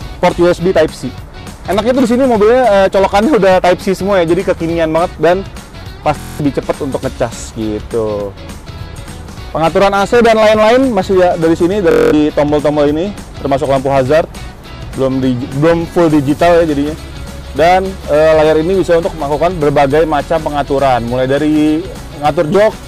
port USB Type C. Enaknya tuh di sini mobilnya e, colokannya udah Type C semua ya, jadi kekinian banget dan pastinya lebih cepat untuk ngecas gitu. Pengaturan AC dan lain-lain masih ya dari sini dari tombol-tombol ini, termasuk lampu hazard belum di, belum full digital ya jadinya. Dan e, layar ini bisa untuk melakukan berbagai macam pengaturan, mulai dari ngatur jok,